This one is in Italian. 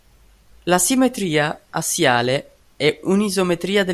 La simmetria assiale è un"'isometria del